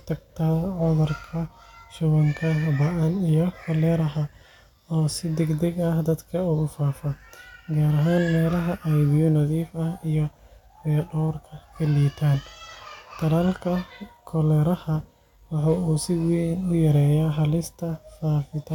hortagtaa cudurka shubanka ba’an ee koleraha oo si degdeg ah dadka ugu faafa, gaar ahaan meelaha ay biyo nadiif ah iyo fayadhowrka ka liitaan. Tallaalka koleraha waxa uu si weyn u yareeyaa halista faafitaanka,